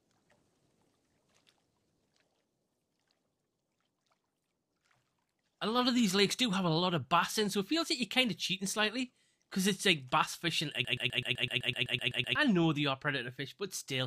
A lot of these lakes do have a lot of bass in, so it feels like you're kind of cheating slightly because it's like bass fishing again, I know they are predator fish, but still,